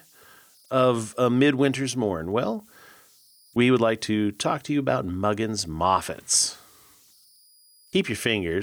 of a midwinter's morn? Well, we would like to talk to you about Muggins Moffitts. Keep your fingers.